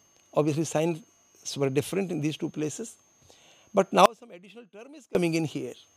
Obviously, signs were different in these two places. But now coming in here,